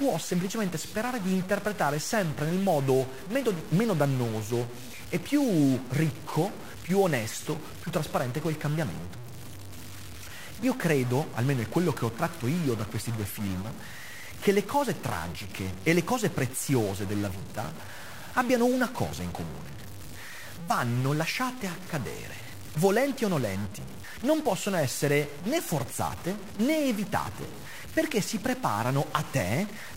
può semplicemente sperare di interpretare sempre nel modo meno, meno dannoso e più ricco, più onesto, più trasparente quel cambiamento. Io credo, almeno è quello che ho tratto io da questi due film, che le cose tragiche e le cose preziose della vita abbiano una cosa in comune. Vanno lasciate accadere, volenti o nolenti, non possono essere né forzate né evitate, perché si preparano a te